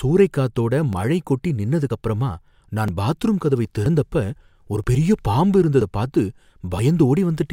சூறை காத்தோட மழை கொட்டி நின்னதுக்கப்பரமா, நான் பாத்ரூம் கதவை திறந்தப்ப ஒரு பெரிய பாம்பு இருந்தத பாத்து பயந்து ஓடி வந்துட்டேன்.